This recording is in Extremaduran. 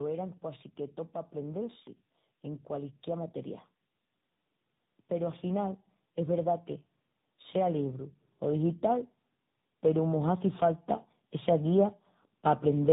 eran quasi que tó pa aprendel-si en qualisquiá materia. Peru afinal es verdá que, sea libru o digital peru mos hazi falta essa guía pa aprendel-mus